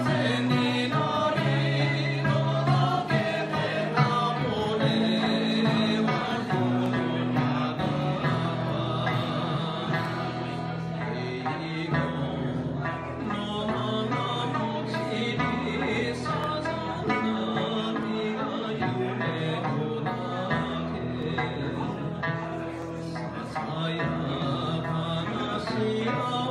아멘. 예.